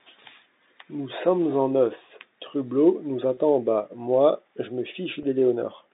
Nous sommes en noce, Trublot nous attend en bas … Moi, je me fiche d'Éléonore.